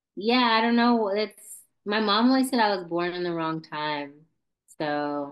yeah, I don't know. It's my mom always said I was born in the wrong time, so